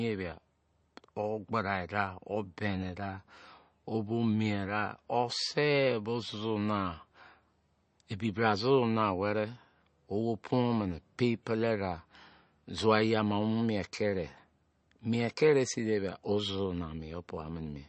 ye bia, wo se bo zozo na, ebi bra zozo naweri wo poon mini pei pele a, zua eyi ama wo mo mie kiri. Mien kiri sin de bia, wo zọzo na mo, yọ pua mini mi.